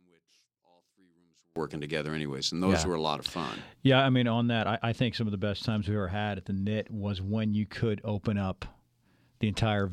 in which all three rooms were working together, anyways. And those yeah. were a lot of fun. Yeah, I mean, on that, I, I think some of the best times we ever had at the Knit was when you could open up the entire